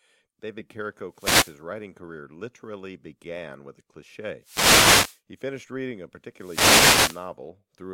David Carrico claims his writing career literally began with a cliche. He finished reading a particularly bad novel, threw